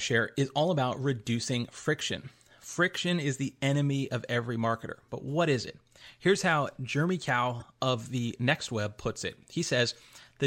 share is all about reducing friction. Friction is the enemy of every marketer. But what is it? Here's how Jeremy Cow of the Next Web puts it. He says, the